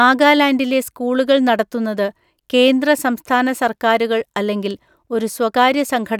നാഗാലാൻഡിലെ സ്‌കൂളുകൾ നടത്തുന്നത് കേന്ദ്ര സംസ്ഥാന സർക്കാരുകൾ അല്ലെങ്കിൽ ഒരു സ്വകാര്യ